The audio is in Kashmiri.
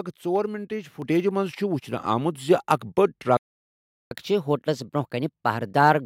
بَگ ژور منٹٕچ فوٹیجہِ منٛز چھُ ؤچھنہٕ آمُت زِ اکھ بٔڑ ٹرک چھِ ہوٹلَس برٛونٛہہ کَنۍ پٔہرٕ دار